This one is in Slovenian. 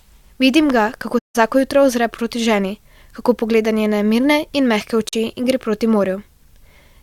Vidim ga, kako vsako jutro ozre proti ženi, kako pogleda njene mirne in mehke oči in gre proti morju,